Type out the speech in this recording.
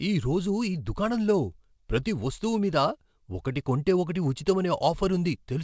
ఈ రోజు ఈ దుకాణంలో ప్రతి వస్తువు మీద ఒకటి కొంటే ఒకటి ఉచితం అనే ఆఫర్ ఉంది